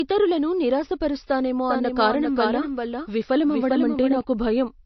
ఇతరులను నిరాశపరుస్తానేమో అన్న కారణం వల్ల విఫలమవ్వడం అంటే నాకు భయం .